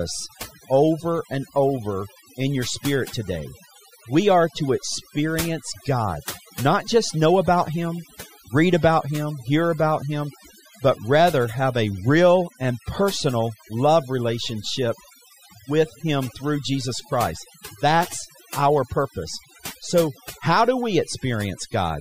over and over in your spirit today. We are to experience God, not just know about Him, read about Him, hear about Him, but rather have a real and personal love relationship with Him through Jesus Christ. That's our purpose. So, how do we experience God?